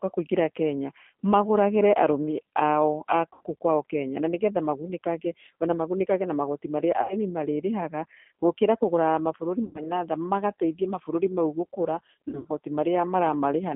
kũingĩra Kenya magũragĩre arĩmi ao a gũkũ kwao Kenya na nĩ getha magunĩkage, ona magunĩkage na magoti maríĩ arĩmi marĩrĩhaga. Gũkĩra kũgũra mabũrũri nanja magateithie mabũrũri mau gũkũra, na magoti marĩa maramarĩha